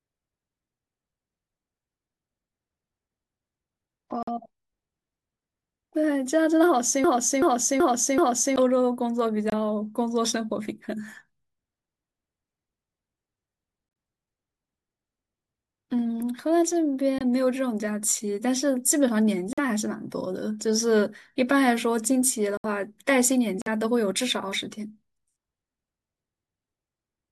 哦，对，这样真的好幸欧洲工作比较工作生活平衡。嗯，荷兰这边没有这种假期，但是基本上年假还是蛮多的。就是一般来说，进企业的话，带薪年假都会有至少二十天。